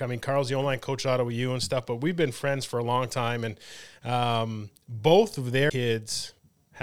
I mean, Carl's the online coach at Ottawa and stuff, but we've been friends for a long time. And um, both of their kids